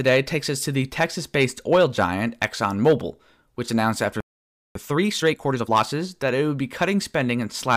today takes us to the Texas based oil giant ExxonMobil, which announced after three straight quarters of losses that it would be cutting spending and slashing